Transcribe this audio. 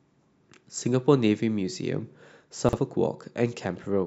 Singapore Navy Museum Suffolk Walk and Camp Road